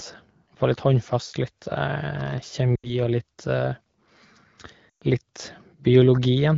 få litt håndfast, litt kjemi og litt litt biologi igjen.